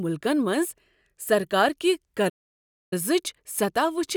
ملکن منٛز سرکار كہِ قرضٕچ سطح وٕچھتھ